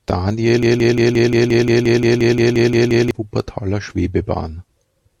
Daniel der Wuppertaler Schwebebahn.